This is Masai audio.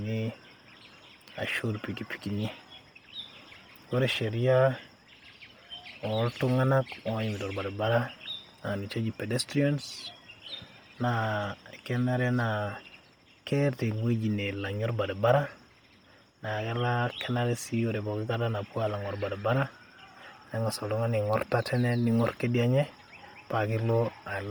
ashu irpikipiki ore sheria oltunganak oimita orbaribara na ninche eji pedestrians na kenare naa keeta ewueji nalangie orbaribara na kenare si peeta alangu orbaribara nengasa oltungani aingor tatene pakelo alang